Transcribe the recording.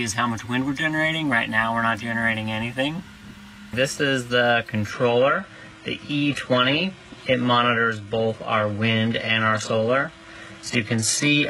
is how much wind we're generating. Right now we're not generating anything. This is the controller the E20, it monitors both our wind and our solar. So you can see